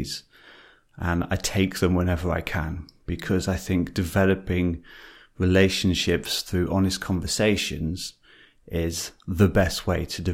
and I take them whenever I can because I think developing relationships through honest conversations is the best way to